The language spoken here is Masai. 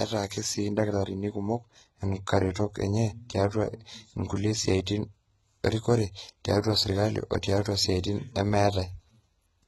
eetai ake sii indakitarini kumok onkaretok enye tiatua inkulie siaitin erikore tiatua sirkali o tiatua siaitin emaate